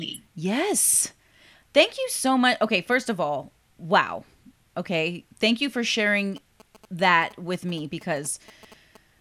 Yes. Thank you so much. Okay, first of all, wow. Okay, thank you for sharing that with me because